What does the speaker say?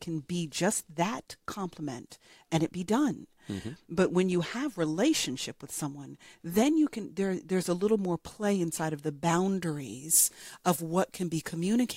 can be just that compliment and it be done. Mm-hmm. But when you have relationship with someone, then you can there there's a little more play inside of the boundaries of what can be communicated